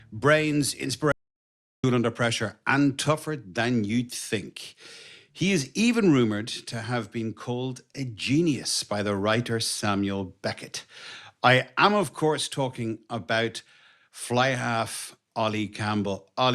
Brains, inspiration, cool under pressure, and tougher than you'd think. He is even rumored to have been called a genius by the writer Samuel Beckett. I am, of course, talking about fly half Ollie Campbell. Ollie,